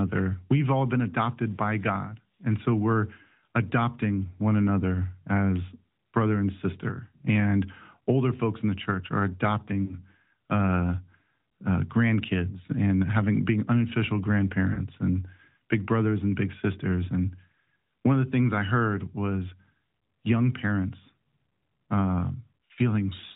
another. We've all been adopted by God. And so we're adopting one another as brother and sister. And older folks in the church are adopting uh, uh, grandkids and having being unofficial grandparents and big brothers and big sisters. And one of the things I heard was young parents uh, feeling